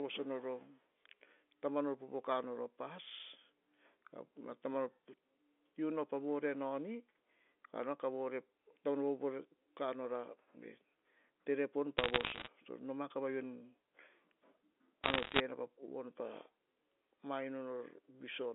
nor o taba nor popoka nor o pas. U nao pa vore nao ni, ka nao ka vore, taba nor vovore ka nor a telephone pa voso. Noma ka va u em, pa ar nor enor, pa ma inu norr viviso